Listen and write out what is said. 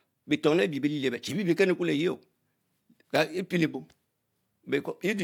betoni ebieh. elie lich ebien ter bee kemu legiton yan spielebop because evne